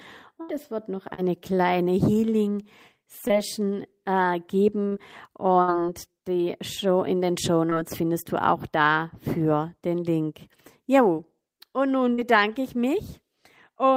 Und es wird noch eine kleine Healing-Session äh, geben und die Show in den Show Notes findest du auch dafür den Link. Jo, und nun bedanke ich mich